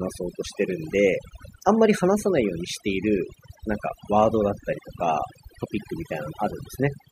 話そうとしてるんで、あんまり話さないようにしている、なんかワードだったりとか、トピックみたいなのあるんですね。